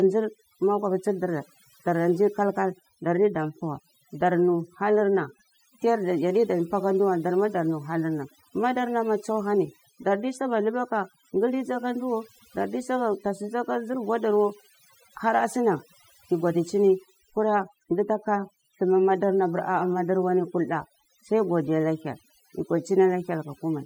ndaz makuptchir dar dar da nzai kal kal dar diya da mpa weh yhu nalir na yadiya mpa aka da weh kuma dar di halir na madar na ma tsu a hani da di saba liba ka ngal di weh dar ta saka tasi zi aka zir gurar dar weh har asuna yi gudichini kura ndi ta ka thama a a amadar na ni akwa su kulda sai dodiya a hyel yi gurchina na hyel su koma.